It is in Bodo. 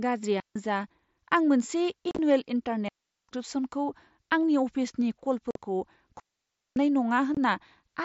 गाज्रियानो जा, आं मोनसे एनुवेल इन्टारनेट साब्सक्रिपशनखौ आंनि अफिसनि कलफोरखौ खालामनाय नङा होन्ना